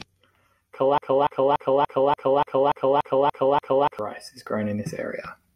Kalanamak rice is grown in this area.